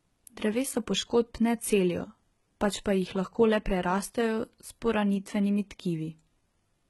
Drevesa poškodb ne celijo, pač pa jih lahko le prerastejo s poranitvenimi tkivi.